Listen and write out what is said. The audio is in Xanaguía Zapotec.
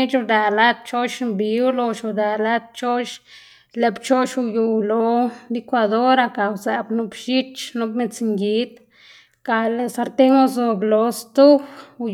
udëꞌ lëd pchoꞌx mbi ulox udëꞌ lëd pchoꞌx, lëꞌ pchoꞌx uyuw lo licuadora ga uzëꞌb nup x̱ich, nup midz ngid ga lëꞌ sarten uzob lo stuf